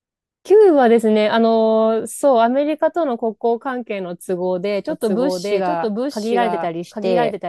キューはですね、あのーそう、アメリカとの国交関係の都合で、ちょっと物資が限られてたりして、